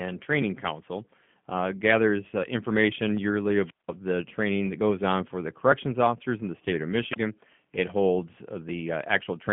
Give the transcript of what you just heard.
and Training Council uh, gathers uh, information yearly the training that goes on for the corrections officers in the state of Michigan. It holds uh, the uh, actual